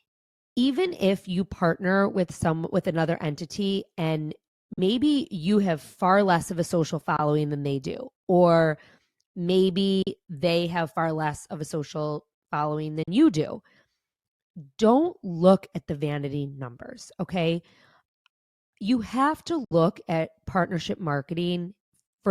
even if you partner with some with another entity and maybe you have far less of a social following than they do or maybe they have far less of a social following than you do don't look at the vanity numbers okay you have to look at partnership marketing for